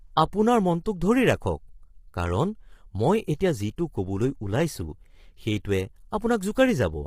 আপোনাৰ মনটোক ধৰি ৰাখক, কাৰণ মই এতিয়া যিটো ক’বলৈ ওলাইছো সেইটোৱে আপোনাক জোকাৰি যাব।